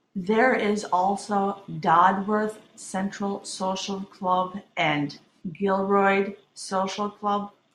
There is also Dodworth Central Social Club and Gilroyd Social Club.